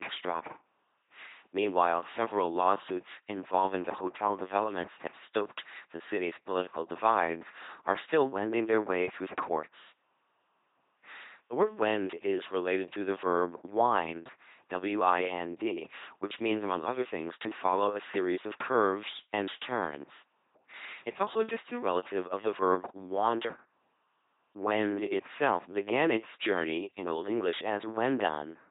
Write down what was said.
Estrada. Meanwhile, several lawsuits involving the hotel developments that stoked the city's political divides are still wending their way through the courts. The word wend is related to the verb wind, W I N D, which means, among other things, to follow a series of curves and turns. It's also a distant relative of the verb wander, Wend itself began its journey in Old English as wendan,